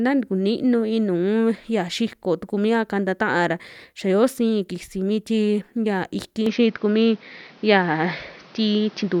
na tukuninu inuu yia xiko tuku miaka ntaa ta'a ra, xia yoo sii kisi ki ti ya iki, xii tuku mi yaa ti